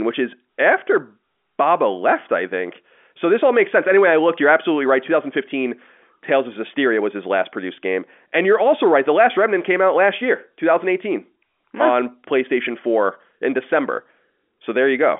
which is after Baba left, I think. So this all makes sense. Anyway, I looked. You're absolutely right. 2015, Tales of Zestiria was his last produced game, and you're also right. The Last Remnant came out last year, 2018, mm. on PlayStation 4 in December. So there you go.